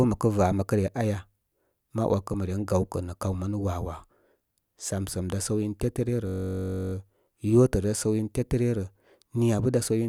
makə va mə kə re aya, ma ‘wakə mə ren gaw kə nə kaw manu wa wa, samsəm dá səw in tétə ryə rə. Yotə dá səw in tétə ryə rə, niya bə dá səw in